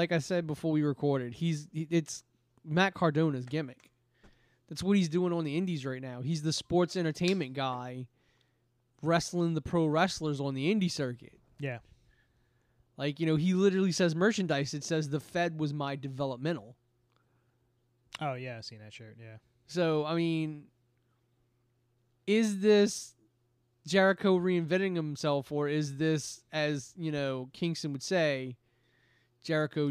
like I said before we recorded, he's it's Matt Cardona's gimmick. That's what he's doing on the indies right now. He's the sports entertainment guy wrestling the pro wrestlers on the indie circuit. Yeah. Like, you know, he literally says merchandise. It says the Fed was my developmental. Oh yeah, i seen that shirt, yeah. So I mean is this Jericho reinventing himself or is this as, you know, Kingston would say, Jericho